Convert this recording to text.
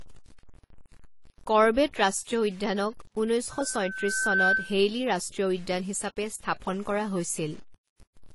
Corbett ৰাষ্ট্ৰীয় উদ্যানক ঊনৈছ শ ছয়ত্ৰিছ চনত হেইলী ৰাষ্ট্ৰীয় উদ্যান হিচাপে স্থাপন কৰা হৈছিল।